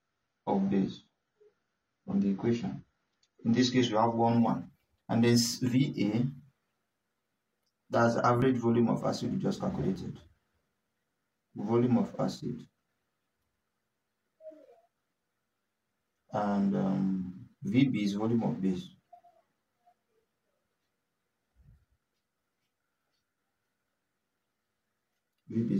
of base from the equation in this case we have 1 1 and then VA that's the average volume of acid we just calculated volume of acid and um, VB is volume of base VB is